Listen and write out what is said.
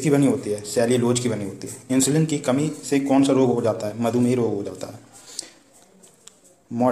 बनी होती है सेल्यूलोज की बनी होती है इंसुलिन की कमी से कौन सा रोग हो जाता है मधुमेह रोग हो जाता है